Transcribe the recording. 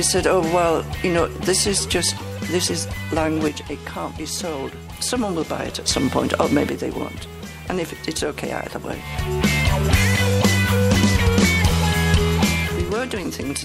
said, "Oh well, you know, this is just this is language. It can't be sold. Someone will buy it at some point, or maybe they won't. And if it's okay either way." We were doing things